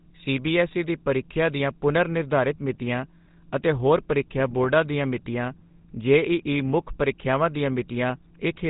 CBSE ਦੀ ਪਰੀਖਿਆ ਦੀਆਂ ਪੁਨਰ ਨਿਰਧਾਰਿਤ ਮਿਤੀਆਂ ਅਤੇ ਹੋਰ ਪਰੀਖਿਆ ਬੋਰਡਾਂ ਦੀਆਂ ਮਿਤੀਆਂ, ਜੇਈਈ ਮੁੱਖ ਪਰੀਖਿਆਵਾਂ ਦੀਆਂ ਮਿਤੀਆਂ ਇੱਕ ਹੀ